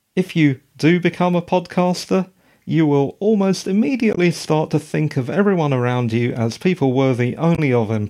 If you do become a podcaster, you will almost immediately start to think of everyone around you as people worthy only of